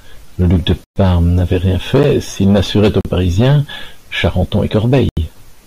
Le duc de Parme n'avait rien fait s'il n'assurait aux Parisiens Charenton et Corbeil.